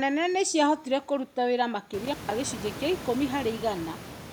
nene nĩ ciahotire "kũruta wĩra makĩria gĩcunjĩ gĩa ikũmi harĩ igana